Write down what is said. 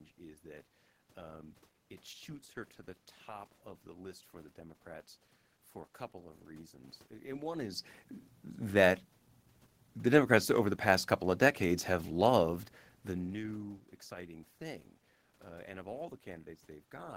is that um, it shoots her to the top of the list for the Democrats for a couple of reasons, uh, and one is that the Democrats over the past couple of decades have loved the new exciting thing. Uh, and of all the candidates they've got,